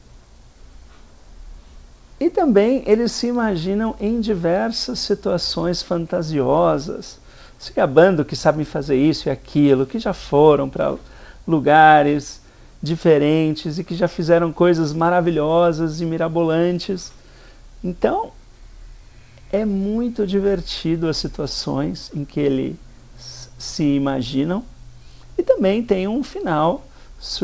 E também eles se imaginam em diversas situações fantasiosas, se gabando que sabem fazer isso e aquilo, que já foram para lugares diferentes e que já fizeram coisas maravilhosas e mirabolantes. Então, é muito divertido as situações em que eles se imaginam e também tem um final